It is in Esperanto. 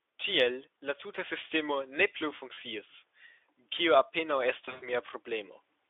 Tiel la tuta sistemo ne plu funkcius – kio apenaŭ estas mia problemo.